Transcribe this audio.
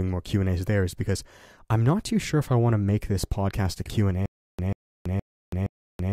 more Q and A's there is because I'm not too sure if I want to make this podcast a Q and A